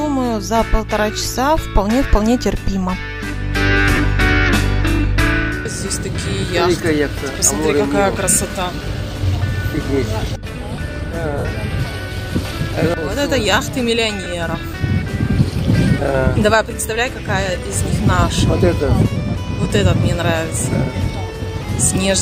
думаю, за полтора часа вполне-вполне терпимо. Здесь такие яхты. А Посмотри, какая красота. Вот это яхты миллионеров. Да. Э. Давай представляй, какая из них наша. Вот это. Вот этот мне нравится. Да. Э. С